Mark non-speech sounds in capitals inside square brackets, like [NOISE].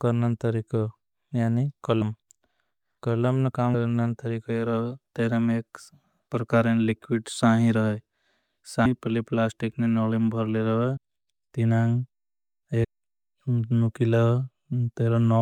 करनन तरीक यानि कलम कलमन काम। करनन तरीक है एक परकारन लिक्विट साही रहा है। साही पलि प्लास्टिकने नओलें भरले रहा है [HESITATION] नुकिला तेरो नौक